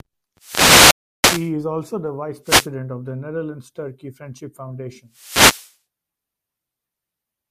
He is also the vice president of The Netherlands - Turkey Friendship Foundation.